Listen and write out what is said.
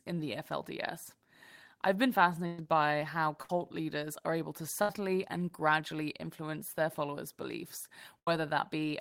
in the FLDS. I've been fascinated by how cult leaders are able to subtly and gradually influence their followers' beliefs, whether that be